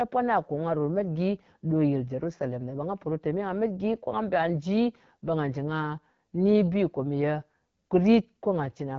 pwana-pwana kò nga ròt met gyi ɗo yɨl jerusalem ɗa. Ɓe nga pò rot te me nga met gyi, ko nga ba ji, ɓe nga jɨ nga ni bi kò ye put ɗɨ, ko nga cɨn